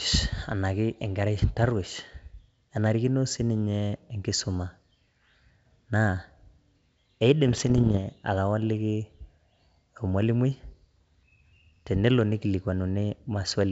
anaake enkerai taroshi enarikino si ninye enkisuma naa eidim si ninye atawoliki olwalimui tenelo neikilikuanini maswali